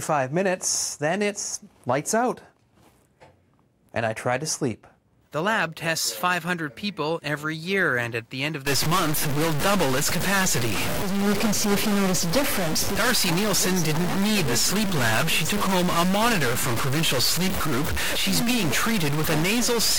minutes, then it's lights out. And I try to sleep. The lab tests 500 people every year, and at the end of this month, will double its capacity. Now you can see if you notice a difference. Darcy oh, Nielsen didn't need the sleep lab. She took home a monitor from Provincial Sleep Group. Oh, She's being treated with a nasal